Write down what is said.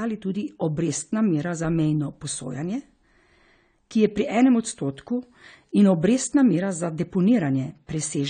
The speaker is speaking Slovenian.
tudi obrestna mera za mejno posojanje, ki je pri enem odstotku, in obrestna mera za deponiranje presežne